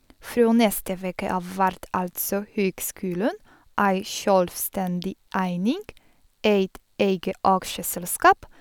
Frå neste veke av vert altså høgskulen ei sjølvstendig eining, eit eige aksjeselskap